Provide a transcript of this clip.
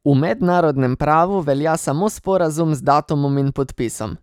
V mednarodnem pravu velja samo sporazum z datumom in podpisom.